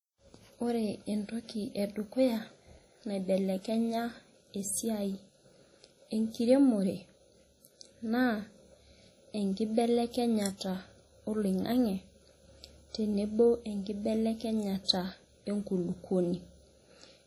Ore entoki edukuya naibelekenya esiai enkiremore,,naa enkibelekenyata oloingange tenebo wenkibelekenyata enkulupuoni.